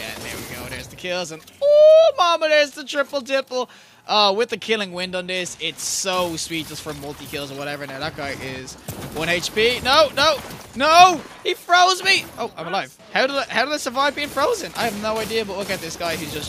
yeah, there we go, there's the kills, and oh mama, there's the triple dipple. Uh, with the killing wind on this, it's so sweet just for multi-kills or whatever. Now that guy is 1 HP. No, no, no! He froze me! Oh, I'm alive. How did I, how did I survive being frozen? I have no idea, but look at this guy. He's just